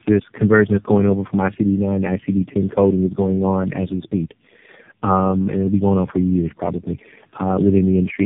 this conversion that's going over from ICD 9 to ICD 10 coding is going on as we speak um, and it'll be going on for years probably uh, within the industry.